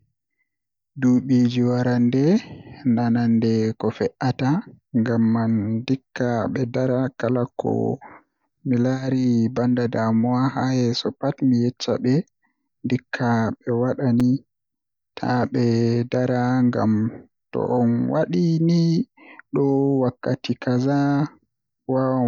duɓiiji warande ndandanda ko fe'ata, Ngamman ndikka be Dara kala ko milari banda damuwa haa yeso pat mi yecca ɓe ndikka ɓe waɗa ni taawaɗe ni ngam to on waɗi ni ɗo be wakkati kaza wawan